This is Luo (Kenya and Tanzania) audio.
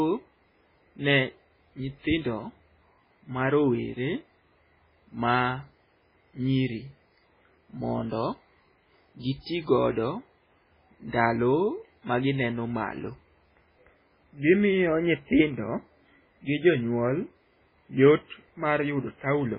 ne nyithindo ma rowere ma nyiri mondo gitigodo ndalo ma gineno malo. Gimiyo nyithindo gi jonyuol yot mar yudo taulo